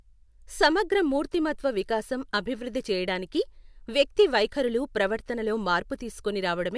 సమగ్ర మూర్తిమత్వ వికాసం అభివృద్ధి చేయడానికి, వ్యక్తి వైఖరులు ప్రవర్తనలో మార్పు తీసుకొని రావడమే